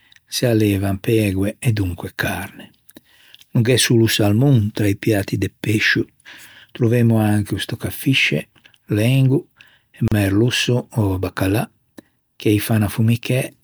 se allevan pegoe e dunque carne. No gh'é solo o salmon tra i piatti de pescio, trovemmo anche o stocchefisce, o lengo e merlusso ò bacalà che î fan affumicæ,